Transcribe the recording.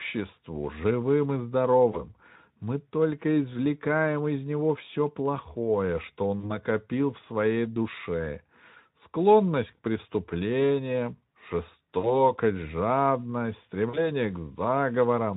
обществу живым и здоровым, мы только извлекаем из него все плохое, что он накопил в своей душе. Склонность к преступлениям, жестокость, жадность, стремление к заговорам,